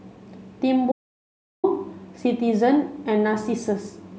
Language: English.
Timbuk two Citizen and Narcissus